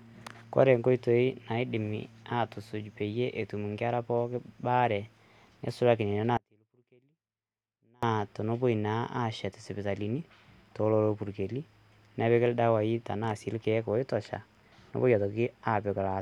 Kore nkoitoi naidimi aatusuj peyie etum inkerra pookin ebaare neisulaki ninye natii naa tenepoi naaa aashet sipitalini too lelo purkeli nepiki irdawaii tenaa si irkiek oitosha nepoi aitoki aapik ilaasak